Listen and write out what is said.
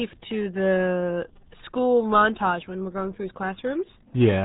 to the school montage when we're going through his classrooms. Yeah.